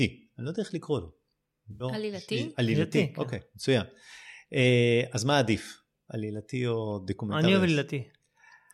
אמיתי. אני לא יודע איך לקרוא לו. לא, עלילתי? עלילתי, כן. אוקיי, מצוין. אה, אז מה עדיף? עלילתי או דוקומנטרי? אני אוהב עלילתי.